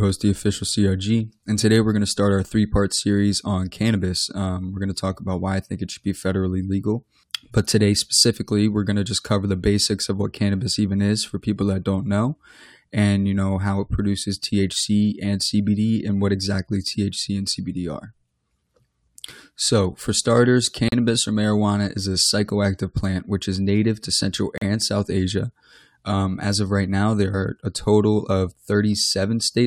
host, the official CRG, and today we're going to start our three part series on cannabis. Um, we're going to talk about why I think it should be federally legal, but today specifically, we're going to just cover the basics of what cannabis even is for people that don't know, and you know how it produces THC and CBD and what exactly THC and CBD are. So, for starters, cannabis or marijuana is a psychoactive plant which is native to Central and South Asia um, as of right now, there are a total of 37 states,